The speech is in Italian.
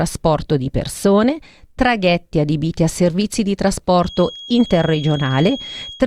trasporto di persone, traghetti adibiti a servizi di trasporto interregionale,